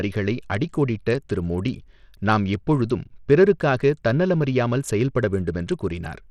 வரிகளை அடிக்கோடிட்ட திரு மோடி, நாம் எப்பொழுதும் பிறருக்காக தன்னலமறியாமல் செயல்பட வேண்டும் என்று கூறினார்.